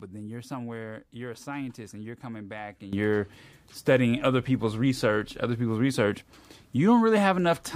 but then you're somewhere, you're a scientist, and you're coming back and you're studying other people's research, other people's research, you don't really have enough